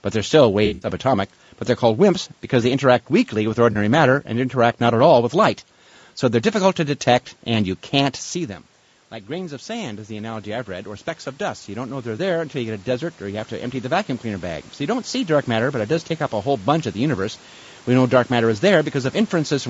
but they're still way subatomic. But they're called WIMPs because they interact weakly with ordinary matter and interact not at all with light so they're difficult to detect and you can't see them. Like grains of sand is the analogy I've read, or specks of dust. You don't know they're there until you get a desert or you have to empty the vacuum cleaner bag. So you don't see dark matter, but it does take up a whole bunch of the universe. We know dark matter is there because of inferences from